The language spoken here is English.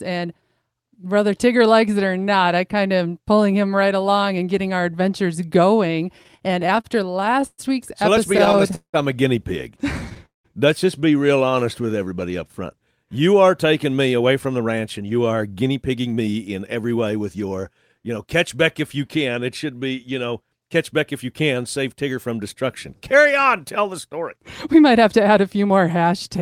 and brother Tigger likes it or not, I kind of pulling him right along and getting our adventures going. And after last week's So episode, let's be honest. I'm a guinea pig. let's just be real honest with everybody up front. You are taking me away from the ranch, and you are guinea pigging me in every way with your, you know, catch Beck if you can. It should be, you know, catch Beck if you can, save Tigger from destruction. Carry on, tell the story. We might have to add a few more hashtags